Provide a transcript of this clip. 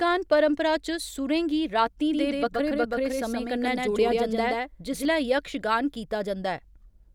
परंपरा च, सुरें गी रातीं दे बक्खरे बक्खरे समें कन्नै जोड़ेआ जंदा ऐ, जिसलै यक्षगान कीता जंदा ऐ।